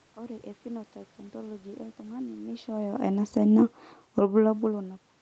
Ore phenotype ontology etung'ani neishooyo enasiana oorbulabul onaapuku